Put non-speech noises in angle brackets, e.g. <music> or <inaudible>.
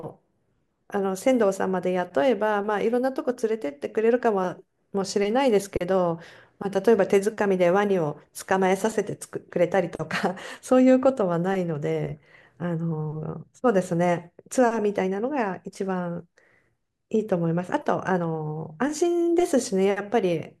あの船頭さんまで雇えば、まあ、いろんなとこ連れてってくれるかも、もしれないですけど、まあ、例えば手づかみでワニを捕まえさせてつく、くれたりとか <laughs> そういうことはないので、あの、そうですね、ツアーみたいなのが一番いいと思います。あと、あの、安心ですしね、やっぱり